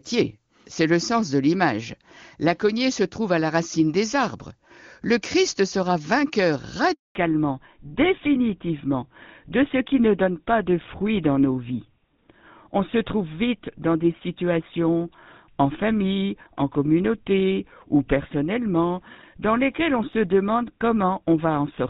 moitié. C'est le sens de l'image. La cognée se trouve à la racine des arbres. Le Christ sera vainqueur radicalement, définitivement, de ce qui ne donne pas de fruits dans nos vies. On se trouve vite dans des situations, en famille, en communauté ou personnellement, dans lesquelles on se demande comment on va en